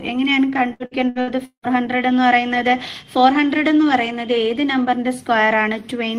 എങ്ങനെയാണ് കണ്ടുപിടിക്കേണ്ടുള്ളത് four hundred എന്ന് പറയുന്നത് ഫോർ ഹൺഡ്രഡ് എന്ന് പറയുന്നത് ഏത് നമ്പറിൻ്റെ സ്ക്വയർ ആണ്